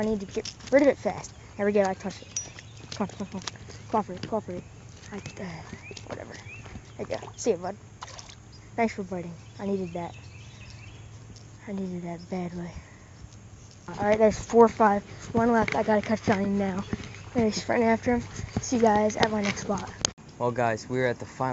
I need to get rid of it fast. There we go, I touched it. Come on, come on, Cooperate, cooperate. I, uh, whatever. There you go. See you, bud. Thanks for biting. I needed that. I needed that badly. All right, there's four five. One left. I gotta catch Johnny now. And he's running after him. See you guys at my next spot. Well, guys, we're at the final